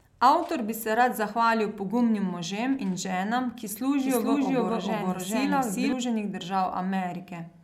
Avtor bi se rad zahvalil pogumnim možem in ženam, ki služijo v Oboroženih silah Združenih držav Amerike.